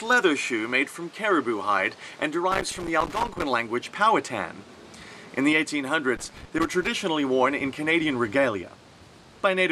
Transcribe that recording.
leather shoe made from caribou hide and derives from the Algonquin language Powhatan. In the 1800s, they were traditionally worn in Canadian regalia by native